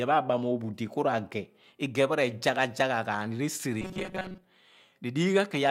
pho kua baam oooho ude kura ghee ige pho re zagha zagha gbani mesereghian ghan. Kedigh ghan keen iyaar